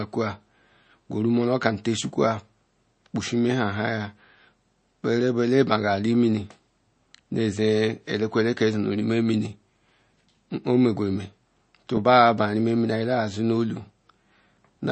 maku guru mdonu ka tishe ku bara bu le mbag ale mini nesi ela ku zi nu mini nu mugu onem so ba iremi mini ya la ye si nu enlilu